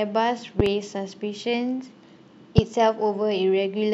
Airbus raised suspicions itself over irregular